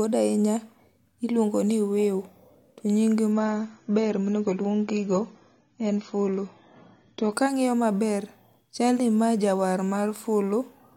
godo ahinya iluongo ni wiu, to nying ma ber ma onengo oluong gi go en fulu. To ka angíyo maber, chal ni ma jawar mar fulu.